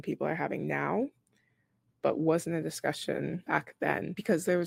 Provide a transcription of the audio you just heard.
people are having now, but wasn't a discussion back then because there